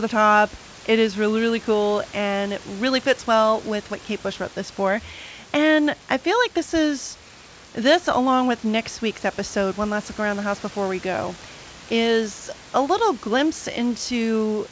the top, it is really, really cool and really fits well with what Kate Bush wrote this for. And I feel like this is this, along with next week's episode, One Last Look Around the House Before We Go, is a little glimpse into